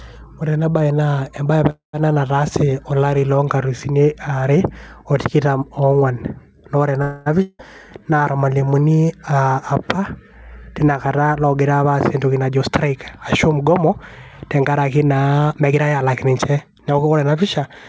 ore ena bae naa embae apa ena nataase olari loo nkalisuni are otikitam ongwan .naa ore ena naa irmwalimuni apa tinakata apa logira aas entoki najo strike ashu mgomo tenkaraki naa mmegirae alak ninche. niaku ore ena pisha